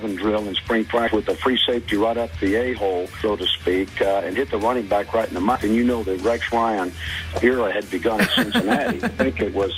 drill in spring practice with a free safety right up the a hole, so to speak, uh, and hit the running back right in the mouth, and you know the Rex Ryan era had begun at Cincinnati. I think it was